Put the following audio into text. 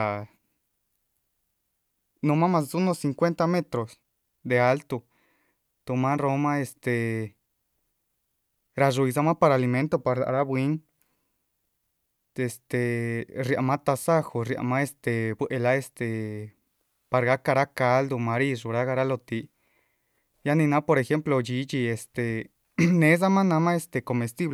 nuhumah mas uno cincuenta metros, de altu tuhu maan rohomah este radxúyihdzamah par alimento par lac rah bwín este, riáhamah tasaju. riáhamah este buehla este par gahcarah calduh, maridxúraah garalóhotih, ya nin náha por ejemplo dhxídhxi este néhedzamah náhamah comestiblemah